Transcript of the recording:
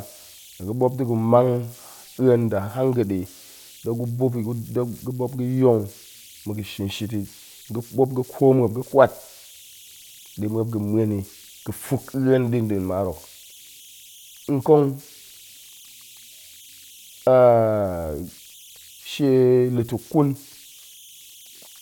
tong ga̱ ɓuop da̱ ga̱ mang a̱en nda̱ hanga̱ɗe ɗe gu buk i ga̱ muop yong ga̱ yong ma̱ ga̱ snin shit i, ga̱ muop ga̱ kwo muop, ga̱ kwaat ɗe muop ga̱ ma̱en ga̱ fuk a̱en ɗi nɗin maar hok. nkong shie lutuk ƙun,